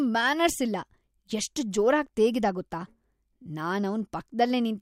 Manners ಇಲ್ಲ. ಎಷ್ಟ್‌ ಜೋರಾಗ್ ತೇಗಿದ ಗೊತ್ತಾ, ನಾನವ್ನ್‌ ಪಕ್ದಲ್ಲೇ